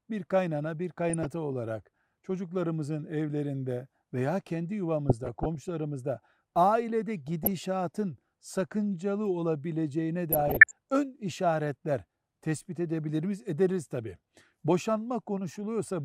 bir kaynana, bir kaynata olarak çocuklarımızın evlerinde veya kendi yuvamızda, komşularımızda ailede gidişatın sakıncalı olabileceğine dair ön işaretler tespit edebiliriz, Ederiz tabii. Boşanma konuşuluyorsa